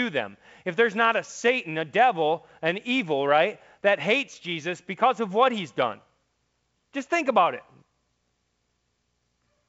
them? If there's not a Satan, a devil, an evil, right, that hates Jesus because of what he's done. Just think about it.